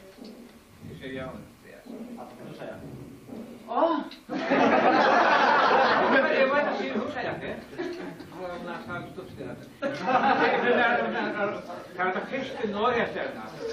ser jag inte det. Att du säger. Åh. Men det var ju hur säger jag det? Han har nästan stått där. Det är det där kan ta fisk i norr efter den.